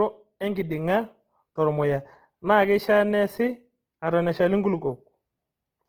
enkiding'a tormuya naa keishaa neesi eton eshali nkulupuok.